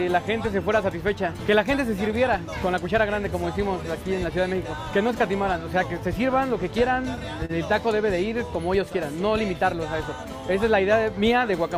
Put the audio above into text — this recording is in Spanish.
la gente se fuera satisfecha, que la gente se sirviera con la cuchara grande, como decimos aquí en la Ciudad de México, que no escatimaran, o sea, que se sirvan lo que quieran, el taco debe de ir como ellos quieran, no limitarlos a eso. Esa es la idea mía de guacamole